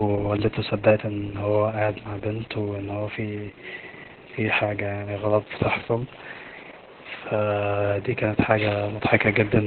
ووالدته صدقت أن هو قاعد مع بنت وان هو بي في حاجة غلط يعني بتحصل ف دي كانت حاجة مضحكه جدا